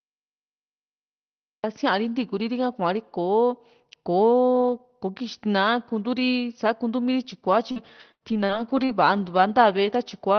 siaa ri ntikuri ri´a kuari kò´o kò´o kokixi tina kunturi sá kuntumiri tyikua tyi tina ka Kuri va´a ntua nta ve´e ta tyikua